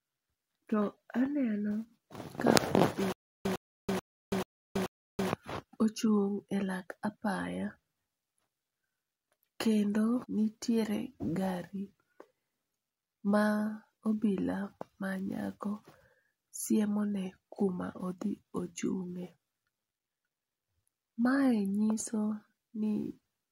to aneno ka obila ochung' e lak apaya, kendo nitiere gari ma obila manyako siemone kuma odhi ochung'e, mae nyiso ni